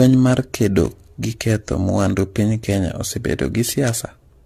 lweny mar kedo gi ketho mwandu piny Kenya osebedo gi siasa?